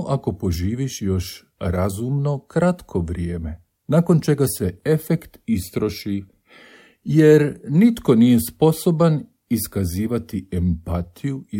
ako poživiš još razumno kratko vrijeme, nakon čega se efekt istroši, jer nitko nije sposoban iskazivati empatiju i